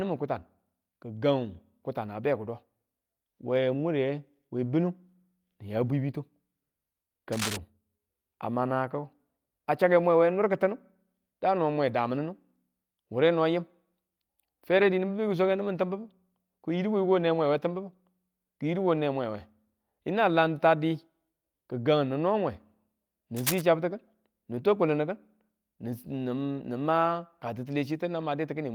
nimin kutang gigangu kutana a be kido we mure we binu niya bwibitu kambiru a ma naang kiku a chake mwe we nir ki̱tinu daano mwe damininu wure no yim feredi nibu be ki swaka nimin tim bibu kiyidu koyiko ne mwe we tim bibu kiyidu ko ne mweye yina lanta di kigangu ni no mwe n sii chattu ki̱n ni twau kuluni ki̱n nin- si- nim- nin ma ka titile chitu nan madu kini